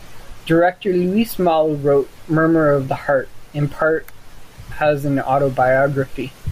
Director Louis Malle wrote "Murmur of the Heart" in part as an autobiography.